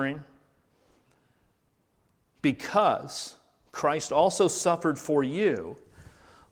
because Christ also suffered for you,